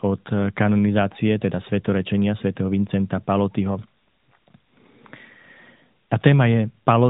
od kanonizácie, teda svetorečenia svätého Vincenta Palotyho. A téma je